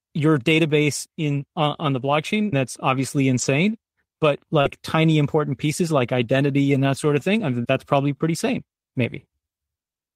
your database in uh, on the blockchain, that's obviously insane but like tiny important pieces like identity and that sort of thing, I mean, that's probably pretty sane, maybe.